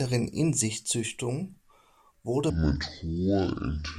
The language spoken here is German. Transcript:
weiteren Insich-Züchtung wurde mit hoher